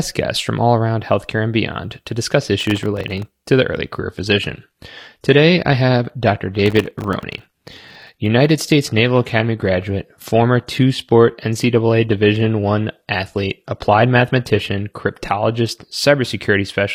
guests from all around healthcare and beyond to discuss issues relating to the early career physician. Today, I have Dr. David Roney. United States Naval Academy graduate, former two-sport NCAA Division One athlete, applied mathematician, cryptologist, cybersecurity specialist,